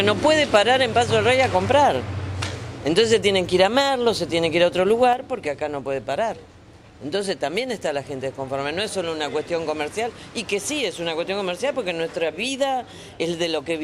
no puede parar en Paso del Rey a comprar. Entonces tienen que ir a Merlo, se tienen que ir a otro lugar porque acá no puede parar. Entonces también está la gente desconforme, no es solo una cuestión comercial, y que sí es una cuestión comercial porque nuestra vida es de lo que